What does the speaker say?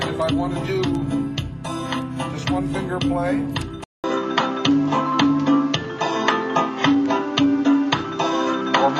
if I want to do just one finger play,